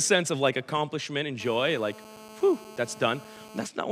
sense of like accomplishment and joy, like, whew, that's done. that's not what